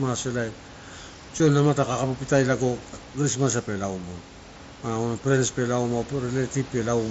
elai tiona amatai kakabu pitai lago christmas a pe lauma. Ma prens pelauma relatives pelauma,